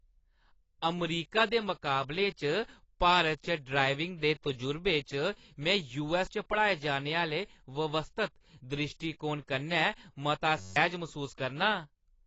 अमरीका दे मुकाबले च भारत च ड्राइविंग दे तजुर्बे च, में यूऐस्स च पढ़ाए जाने आह्‌ले व्यवस्थत द्रिश्टीकोण कन्नै मता सैह्‌ज मसूस करनां।